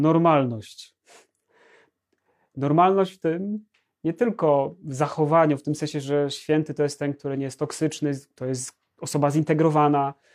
normalność normalność w tym, nie tylko w zachowaniu, w tym sensie, że święty to jest ten, który nie jest toksyczny, to jest osoba zintegrowana,